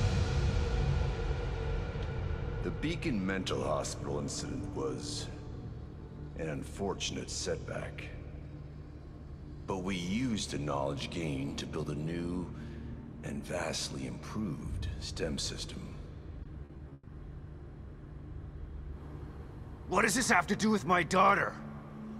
The Beacon Mental Hospital incident was an unfortunate setback. But we used the knowledge gained to build a new and vastly improved STEM system. What does this have to do with my daughter?